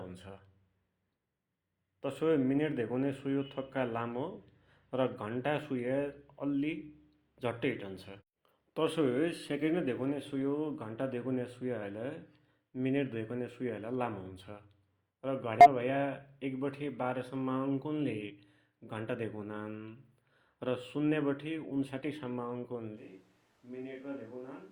हुन्छ, तसोई मिनेट धेकुन्या सुयो थोक्काइ लामो र घण्टा का सुया है अल्लि झट्ट हिटुञ्छ, तसोई सेकेन्ड धेकुन्या सुयो घण्टा धेकुन्या सुया है लै, मिनेट धेकुन्या सुया है लै लामो हुन्छ, र घडीमा भया एक बठे बाह्र सम्मका अन्कुन्ले घण्टा धेकुनान र शुन्य बठे उन्साटि सम्मका अन्कुन्ले मिनेट लै धेकुनान